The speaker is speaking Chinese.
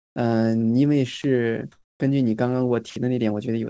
嗯，因为是根据你刚刚我提的那点，我觉得有